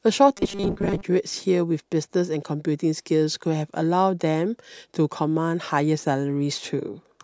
a shortage in graduates here with business and computing skills could have allowed them to command higher salaries too